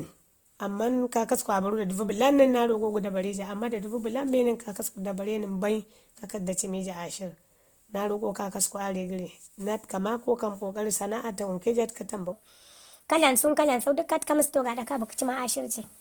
amman kaakasku aa baru da dəvu bəlan nən ma roƙa da bari ja amman da dəvu bəlan binən kaakasku da bare nən bai kaakasku da cime ja aashirr. Naa roko kaakasku aa ri gəri naa təka maakau kam sanaa taman ke ja təka tambau, ka dlamu sun ka dlami sau dək ka təko məstau gaaɗa kabi kə cima aashirr ci.